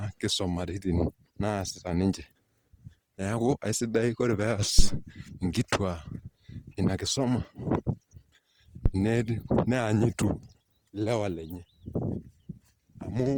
kisumaritim naasita ninche. neeku aisidai ore pees inkituak Ina kisuma neenyuto ilewa lenye. amu